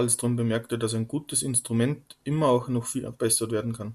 Wallström bemerkte, dass ein gutes Instrument immer auch noch verbessert werden kann.